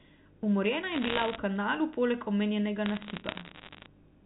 Umorjena je bila v kanalu poleg omenjenega nasipa.